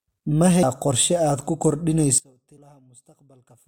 Ma qorshe aad ku kordhinayso